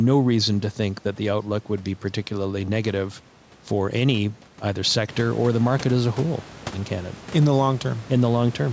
no reason to think that the outlook would be particularly negative for any either sector or the market as a whole in Canada. In the long term. In the long term.